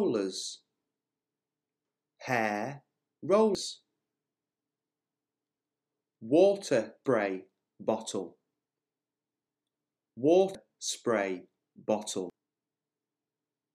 rollers, hair rollers, water spray bottle water spray bottle,